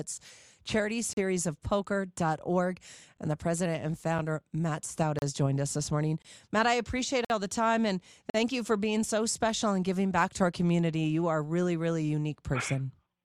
charityseries.ofpoker.org. And the president and founder, Matt Stout, has joined us this morning. Matt, I appreciate all the time and thank you for being so special and giving back to our community. You are a really, really unique person.